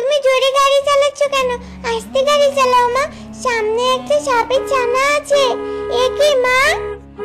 তুমি জোরে গাড়ি চালাচ্ছ কেন আস্তে গাড়ি চালাও মা সামনে একটা সাপের ছানা আছে একে মা